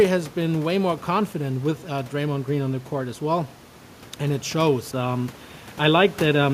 has been way more confident with uh, Draymond Green on the court as well. And it shows. Um, I like that um,